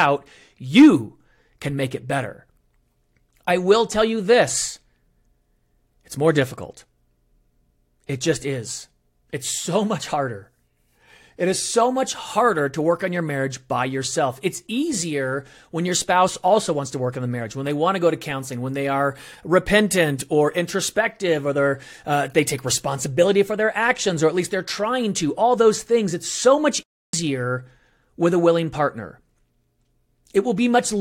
out. You can make it better. I will tell you this it's more difficult. It just is. It's so much harder. It is so much harder to work on your marriage by yourself. It's easier when your spouse also wants to work on the marriage, when they want to go to counseling, when they are repentant or introspective, or they're, uh, they take responsibility for their actions, or at least they're trying to. All those things. It's so much easier with a willing partner. It will be much